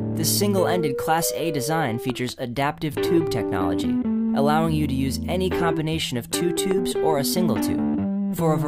this single-ended Class A design features adaptive tube technology, allowing you to use any combination of two tubes or a single tube, for a